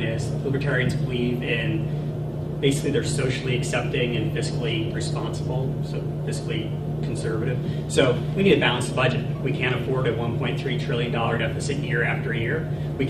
is, libertarians believe in basically they're socially accepting and fiscally responsible, so fiscally conservative. So we need a balanced budget. We can't afford a $1.3 trillion deficit year after year. We